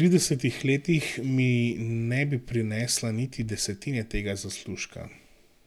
tridesetih letih mi ne bi prinesla niti desetine tega zaslužka.